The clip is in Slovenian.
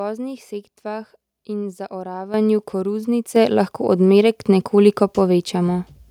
poznih setvah in zaoravanju koruznice lahko odmerek nekoliko povečamo.